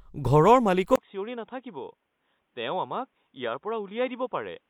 ঘৰৰ মালিকক চিঞৰি নাথাকিব। তেওঁ আমাক ইয়াৰ পৰা উলিয়াই দিব পাৰে।